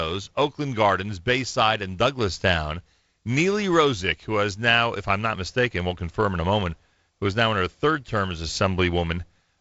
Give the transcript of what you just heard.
Meadows, Oakland Gardens, Bayside, and Douglastown. Nily Rozic, who is now, if I'm not mistaken, we'll confirm in a moment, who is now in her third term as Assemblywoman